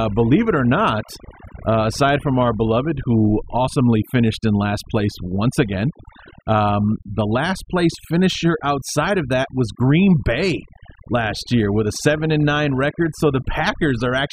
believe it or not, uh, aside from our beloved, who awesomely finished in last place once again, um, the last place finisher outside of that was Green Bay last year with a seven and nine record. So the Packers are actually